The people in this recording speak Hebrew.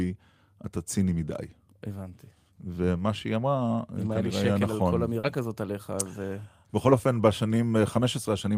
אתה ציני מדי. הבנתי. ומה שהיא אמרה, כנראה היה נכון. אם היה לי שקל על נכון. כל אמירה כזאת עליך, אז... בכל אופן, בשנים, 15 השנים